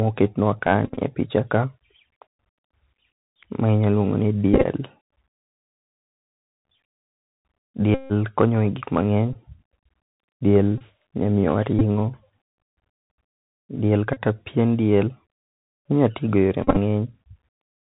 moketwa kani e picha ka ma inyalo luongo ni diel, diel konyo e gik mangeny, diel nyamiyowa ring'o, diel kata pien diel inya tigo e yore mangeny